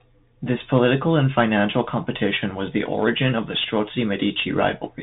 This political and financial competition was the origin of the Strozzi-Medici rivalry.